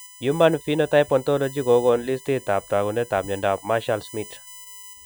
Human phenotype ontology kokoonulistiitab taakunetaab myondap Marshall Smith.